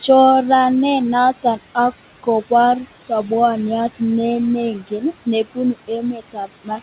Choranenoto k kobo rabwoniot neinegei nebubu emetab mexico